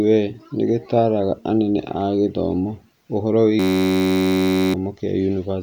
ni gĩtaaraga anene a gĩthomo ũhoro wĩgiĩ gĩthomo kĩa yunibathĩtĩ